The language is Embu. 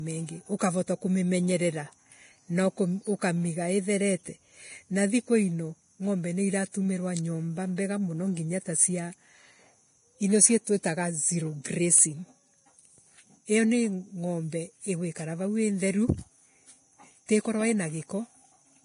mengi. Ukavuta kumimenyerera na ukamiga itherete nathiku ino ngombe niiratumirwa nyomba mbega muno nginya tacia ino twitaa zero grazing. Iyo ni ngombe igwikara vau ii ntheru